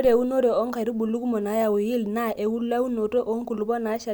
ore eunore oo nkaitubulu kumok nayau yield naa elaunoto oo nkulupuok naashali naa tenkaraki olameyu